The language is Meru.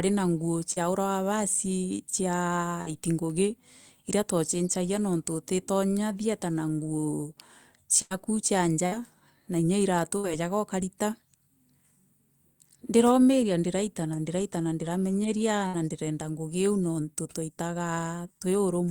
kûûra.